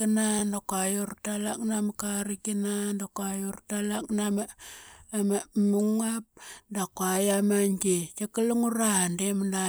da kua ura lalak nama karqima, da kua ura talak nama mungap, da kua yiama ngie, tkika lungra de mda